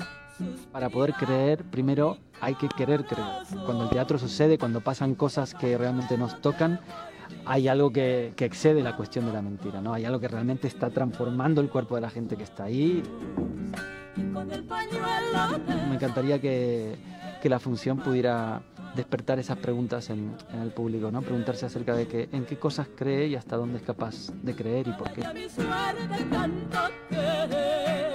Para poder creer, primero hay que querer creer. Cuando el teatro sucede, cuando pasan cosas que realmente nos tocan, hay algo que, excede la cuestión de la mentira, ¿no? Hay algo que realmente está transformando el cuerpo de la gente que está ahí. Me encantaría que la función pudiera despertar esas preguntas en, el público, ¿no? Preguntarse acerca de qué, en qué cosas cree y hasta dónde es capaz de creer y por qué.